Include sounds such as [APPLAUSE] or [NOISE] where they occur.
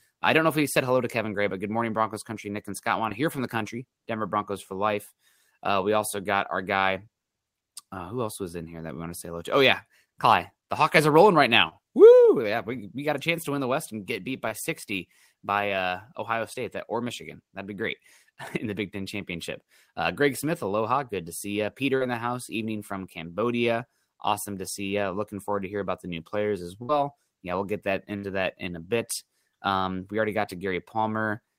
I don't know if we said hello to Kevin Gray, but good morning, Broncos country. Nick and Scott want to hear from the country. Denver Broncos for life. Uh, we also got our guy. Uh, who else was in here that we want to say hello to? Oh, yeah. Kai, the Hawkeyes are rolling right now. Woo! Yeah, we, we got a chance to win the West and get beat by 60 by uh, Ohio State that, or Michigan. That'd be great [LAUGHS] in the Big Ten Championship. Uh, Greg Smith, aloha. Good to see you. Peter in the house, evening from Cambodia. Awesome to see you. Looking forward to hear about the new players as well. Yeah, we'll get that into that in a bit. Um, we already got to Gary Palmer